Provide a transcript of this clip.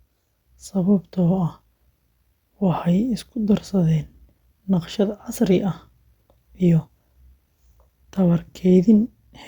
sababtoo ah waxay isku darsadeen naqshad casri ah, tamar kaydin